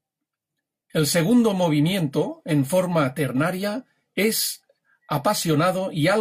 El segundo movimiento, en forma ternaria, es apasionado y